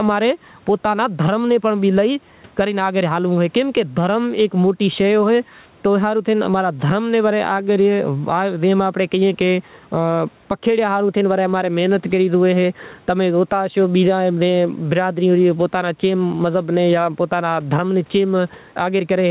ہوئے۔ دھرم ہیک موٹی شے ہوئے امیں دھرم ناں بھی آگر لئی زانونڑو سے۔ تو ایئے ہاروں تھے امیں بچت تھے رہی ای امیں مال راکھی کرے بچت کری گی ہیں ودھیک امیں بدہی کری پوتا میں سوٹھا نمونا تھیں